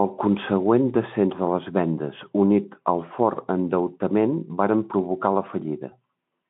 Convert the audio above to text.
El consegüent descens de les vendes unit al fort endeutament varen provocar la fallida.